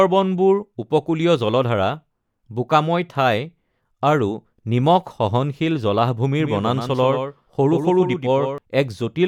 সুন্দৰবনবোৰ উপকূলীয় জলধাৰা, বোকাময় ঠাই আৰু নিমখ-সহনশীল জলাহভূমিৰ বনাঞ্চলৰ সৰু-সৰু দ্বীপৰ এক জটিল